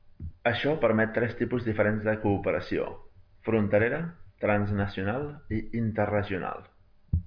Això permet tres tipus diferents de cooperació: fronterera, transnacional i interregional.